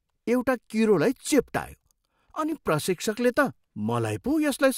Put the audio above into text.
एउटा किरोलाई चेप्टायो अनि प्रशिक्षकले त मलाई पो यसलाई